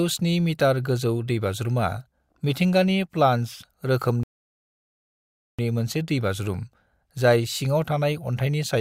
107 मितार गोजौ दैबाज्रुमा मिथिंगानि 'प्लानज' रोखोमनि मोनसे दैबाज्रुम जाय सिङाव थानाय अन्थायनि